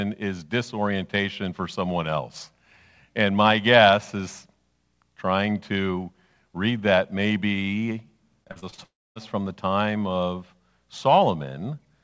is disorientation for someone else. And my guess is trying to read that maybe as a psalmist from the time of Solomon,